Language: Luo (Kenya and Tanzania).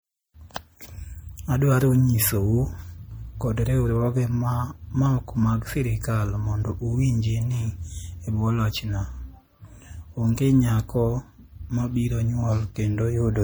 Adwaro nyisou, kod riwruoge maok mag sirkal mondo owinji, ni e bwo lochna, onge nyako mabiro nyuol kendo yudo